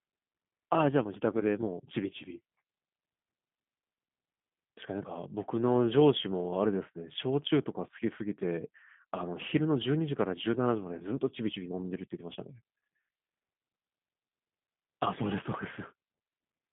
ああ、じゃあもう自宅でもうちびちび。確かになんか僕の上司もあれですね、焼酎とか好きすぎて、あの、昼の12時から17時までずっとちびちび飲んでるって言ってましたね。あ、そうです、そうです。